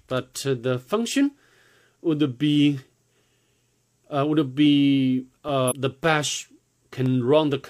but uh, the function would be uh, would be uh, the bash can run the